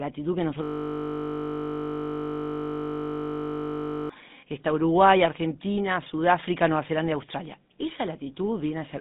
latitud que nosotros está Uruguay, Argentina, Sudáfrica, Nueva Zelanda y Australia. Esa latitud viene a, ser,